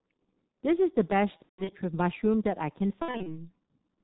this is the best spinach with mushroom that I can find